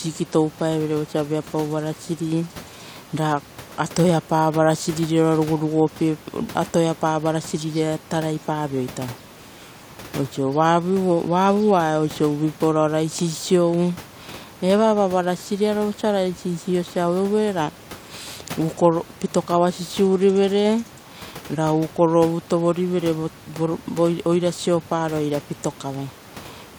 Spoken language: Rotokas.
ruvarupa kepa, vosa viapau marasin varasiri, ra vegoaropa ruvaru re, ora rugopieiovere. Oava vao oiso ara isisou uvere. Eva varasiriaro. Osa ora isisio sa aveu, ra pitokava sisirivere, ra ukorovu, tovorivere, souaraia, ra avekou ro. Taturi